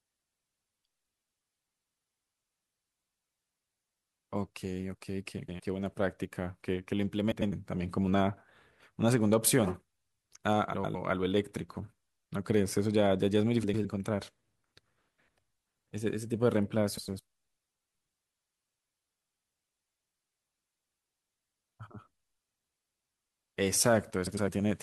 Ok, ok, qué, qué buena práctica, que, que lo implementen también como una, una segunda opción a, a lo, a lo eléctrico. ¿No crees? Eso ya, ya, ya es muy difícil de encontrar, ese, ese tipo de reemplazos. Exacto, exacto. Tiene,